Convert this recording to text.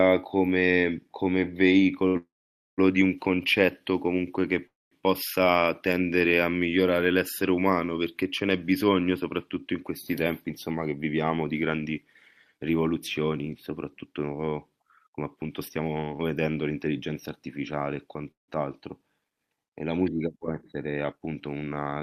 come, come veicolo di un concetto comunque che possa tendere a migliorare l'essere umano, perché ce n'è bisogno, soprattutto in questi tempi, insomma, che viviamo di grandi rivoluzioni, soprattutto come appunto stiamo vedendo l'intelligenza artificiale e quant'altro. E la musica può essere appunto una